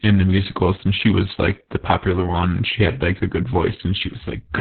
in the musicals and she was like the popular one and she had like a good voice and she was like